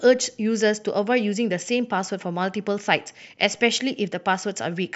urged users to avoid using the same password for multiple sites especially if the passwords are weak